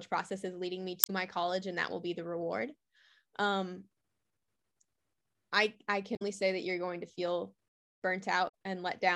process is leading me to my college and that will be the reward, um, I I can only say that you're going to feel burnt out and let